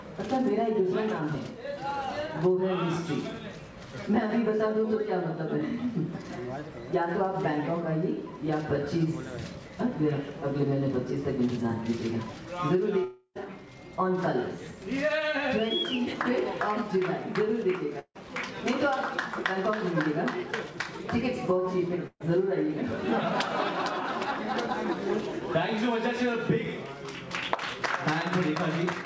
अच्छा मेरा एक दूसरा नाम है वो है हिस्ट्री मैं अभी बता दूँ तो क्या मतलब है या तो आप बैंकॉक आइए या पच्चीस अगले अगले महीने पच्चीस तक इंतजार कीजिएगा जरूर ऑन कल ट्वेंटी ऑफ जुलाई जरूर देखिएगा नहीं तो आप बैंकॉक मिलेगा टिकट्स बहुत चीप है जरूर आइएगा थैंक यू much. That's आपको